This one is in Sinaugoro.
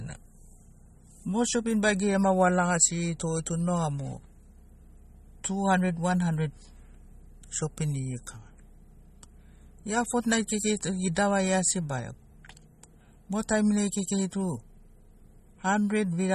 mo shopin baegeri ema wua lagasirito tu noga mo tu hanred wan hanred shopiniri kavana gia fotnait kekei davari asi barego mo taimnai kekei tu hanred vira